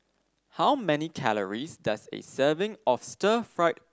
how many calories does a serving of Stir Fried